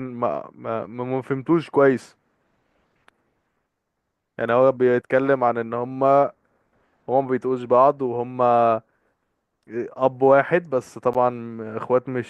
ما ما ما ما فهمتوش كويس يعني هو بيتكلم عن ان هما هما ما بيتقوش بعض وهما اب واحد بس طبعا اخوات مش